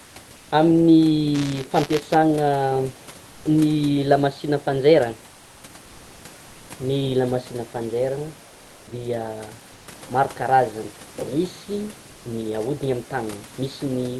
Amin'ny fampiasana ny lamasinina fanjairana, ny lamasinina fanjairana dia maro karazana; misy ny ahodina amin'ny tanana, misy ny